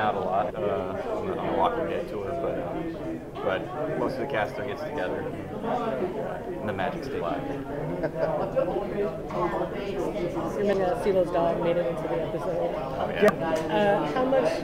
out a lot uh, on, the, Walking Dead tour, but but most of the cast still gets together, and the magic stays alive. You're mentioning uh, CeeLo's dog made it into the episode. Oh, yeah. yeah. Uh, how much